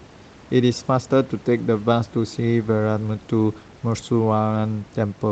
IT IS faster to Take The Bus to Sree Veeramuthu Muneeswaran Temple